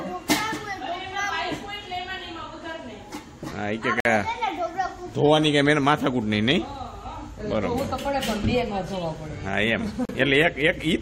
હા ઈ કે ધોવાની કે મેં માથાકૂટ નહીં નહી બરોબર હા એમ એટલે એક એક ઈ જ